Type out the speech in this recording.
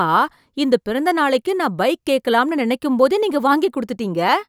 இந்த பிறந்த நாளைக்கு நான் பைக் கேக்கலாம்னு நினைக்கும்போதே நீங்க வாங்கி கொடுத்துட்டீங்க